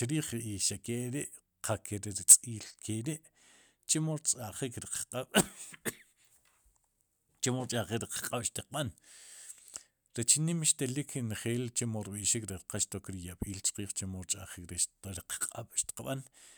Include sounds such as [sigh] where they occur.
i xaq keri'qa ke re ri tz'iil ke ri'chemo rch'ajik riq q'ab' [noise] chemo rcha'jik riq q'aab'xtiq b'aan rech nin xtelik njeel chemo rb'ixik rech qal xtok ri yab'iil chqiij chemo rch'ajik ixt ri q'aab' xtiq b'aan,